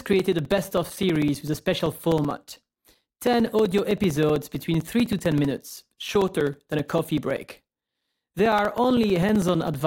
created a best of series with a special format. 10 audio episodes between 3 to 10 minutes, shorter than a coffee break. They are only hands on